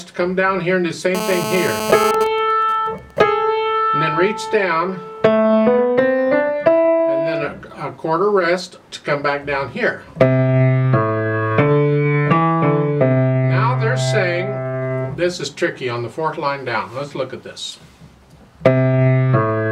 come down here and do the same thing here. And then reach down, and then a, a quarter rest to come back down here. Now they're saying, this is tricky on the fourth line down. Let's look at this. This